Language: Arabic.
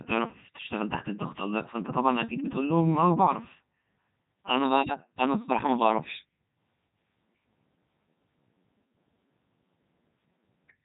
بتعرف تشتغل تحت الضغط ولا لا فانت طبعا اكيد بتقول لهم اه بعرف انا بقى انا الصراحة ما بعرفش